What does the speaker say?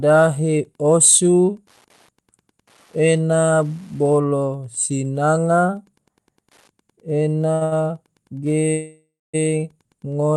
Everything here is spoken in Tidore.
dahe osu ena bolo sinanga ena ge